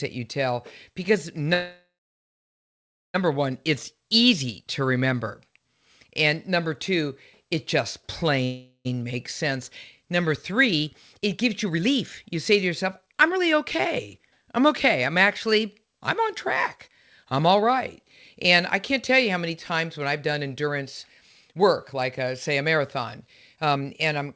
that you tell because number one, it's easy to remember, and number two, it just plain makes sense. Number three, it gives you relief. You say to yourself, "I'm really okay. I'm okay. I'm actually I'm on track. I'm all right." And I can't tell you how many times when I've done endurance work, like a, uh, say a marathon. Um, and I'm